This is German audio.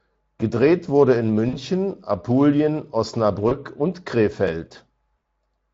Gedreht wurde in München, Apulien, Osnabrück und Krefeld.